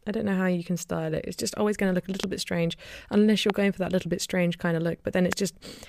I don't know how you can style it. It's just always going to look a little bit strange, unless you're going for that little bit strange kind of look. But then it's just,